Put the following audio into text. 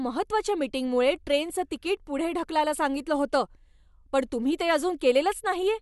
महत्त्वाच्या मिटींगमुळे ट्रेनचं तिकीट पुढे ढकलायला सांगितलं होतं, पण तुम्ही ते अजून केलेलंच नाहीये,